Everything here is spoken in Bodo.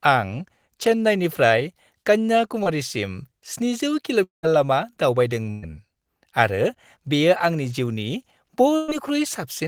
आं चेन्नाईनिफ्राय कन्याकुमारीसिम 700 किल'मिटार लामा दावबायदोंमोन आरो बेयो आंनि जिउनि बयनिख्रुइ साबसिन